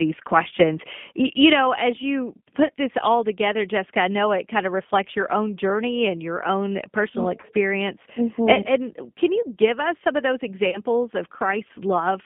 these questions. Y- you know, as you put this all together, Jessica, I know it kind of reflects your own journey and your own personal mm-hmm. experience. Mm-hmm. And, and can you give us some of those examples of Christ's love